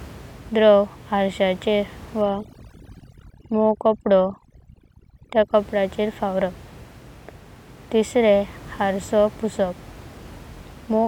पावंदो तिसरो आर्सो पुराय मुवां